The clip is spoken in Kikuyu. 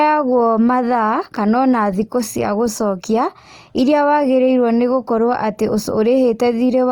ũheagwo mathaa kana ona thikũ cia gũcokia, iria wagĩrĩirwo nĩgũkorwo atĩ ũco ũrĩhĩte thirĩ